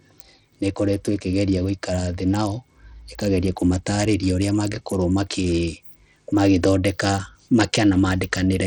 Nĩĩkoretwo ĩkĩgeria gũikara thĩ nao, ĩkageria kũmatarĩria ũrĩa mangĩkorwo magĩthondeka, kana mandĩkanĩre